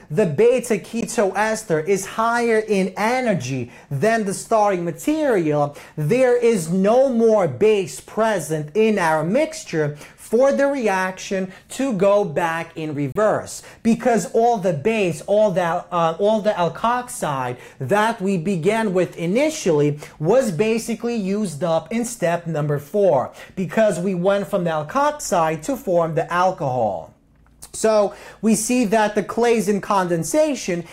the beta keto ester is higher in energy than the starting material, there is no more base present in our mixture for the reaction to go back in reverse because all the base, all that, uh, all the alkoxide that we began with initially was basically used up in step number four because we went from the alkoxide to form the alcohol. So we see that the Claisen condensation